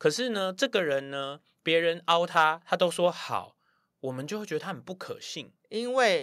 可是呢，这个人呢，别人凹他，他都说好，我们就会觉得他很不可信，因为